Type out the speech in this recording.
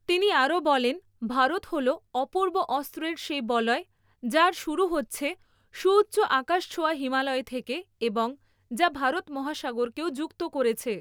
তিনি আরও বলেন, ভারত হল অপূর্ব অস্ত্রের সেই বলয় যার শুরু হচ্ছে সুউচ্চ আকাশছোঁয়া হিমালয় থেকে এবং যা ভারত মহাসাগরকেও যুক্ত করেছে।